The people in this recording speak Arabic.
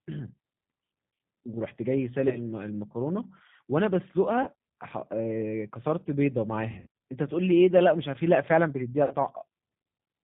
ورحت جاي سالق الم... المكرونه وانا بسلقها ح... آه، كسرت بيضه معاها انت تقول لي ايه ده لا مش عارف ايه لا فعلا بتديها طعم